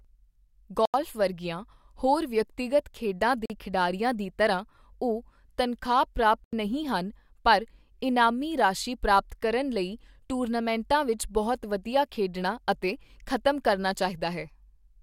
Golf ਵਰਗੀਆਂ ਹੋਰ ਵਿਅਕਤੀਗਤ ਖੇਡਾਂ ਦੇ ਖਿਡਾਰੀਆਂ ਦੀ ਤਰ੍ਹਾਂ, ਉਹ ਤਨਖਾਹ ਪ੍ਰਾਪਤ ਨਹੀਂ ਹਨ, ਪਰ ਇਨਾਮੀ ਰਾਸ਼ੀ ਪ੍ਰਾਪਤ ਕਰਨ ਲਈ ਟੂਰਨਾਮੈਂਟਾਂ ਵਿੱਚ ਬਹੁਤ ਵਧੀਆ ਖੇਡਣਾ ਅਤੇ ਖ਼ਤਮ ਕਰਨਾ ਚਾਹੀਦਾ ਹੈ।